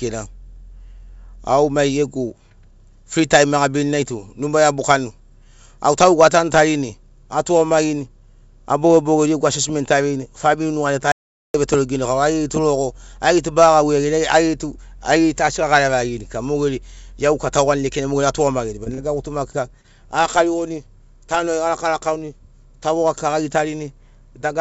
asikeikeina au mai gegu fri taim a gabini nai tu numai abukani au taugegu atanutarini atugamagini abogebogeni taugegu gegu asesment aveini famili nuganai aigeri vetore ginikau aigeri tu logo, aigeri tu baga gauvei iagiri, aigeri tu asi gagareva iagirini kika, mogeri iauka taugani lekenai mogeri atugamagirini bena gutuma araka rigoni tanoai arakaurakauni tavoga kika gagitarini dagara